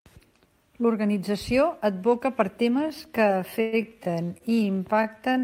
L'organització advoca per temes que afecten i impacten a